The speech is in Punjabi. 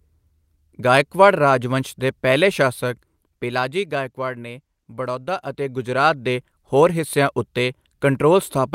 ਗਾਇਕਵਾੜ ਰਾਜਵੰਸ਼ ਦੇ ਪਹਿਲੇ ਸ਼ਾਸਕ ਪਿਲਾਜੀ ਗਾਇਕਵਾੜ ਨੇ ਬੜੌਦਾ ਅਤੇ ਗੁਜਰਾਤ ਦੇ ਹੋਰ ਹਿੱਸਿਆਂ ਉੱਤੇ ਕੰਟਰੋਲ ਸਥਾਪਤ